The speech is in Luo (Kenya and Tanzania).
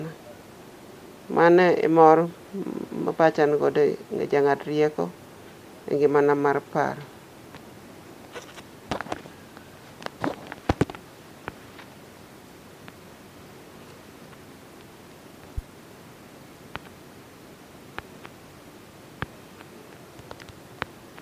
mano e mor ma pacha nigodo jang'adrieko e ngimana mar paro.